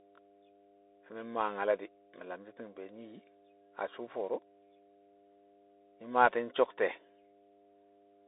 na mi̱ mmaa nyala di̱, mi̱ lanshi̱ ti̱ng be̱ nyi̱ nyi a sṵṵ fo̱o̱ro̱ nyi̱ maati̱n so̱kte̱,